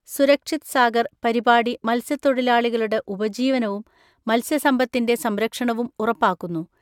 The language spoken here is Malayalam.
സുരക്ഷിത് സാഗർ പരിപാടി മത്സ്യത്തൊഴിലാളികളുടെ ഉപജീവനവും മത്സ്യസമ്പത്തിന്റെ സംരക്ഷണവും ഉറപ്പാക്കുന്നു